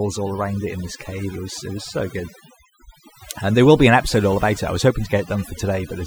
all around it in this cave it was it was so good and there will be an episode all about it i was hoping to get it done for today but there's